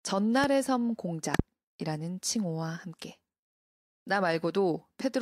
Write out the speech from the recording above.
전날의 섬 공작이라는 칭호와 함께. 나 말고도 페드로